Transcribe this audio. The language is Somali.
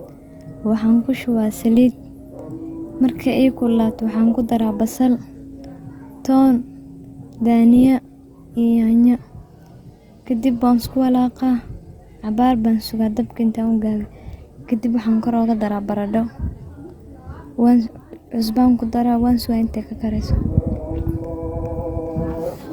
waxan kushubaya saliid, markay ii kulullaato waxan kudara basal, ton, daniya iyo nyaanya, kadib wan isku walaqaa, cabaar ban sugaa dabkan intan igaabiyo, kadib waxan kor oga daraa baradho, cusba an kudaraa wan suga intay ka kareyso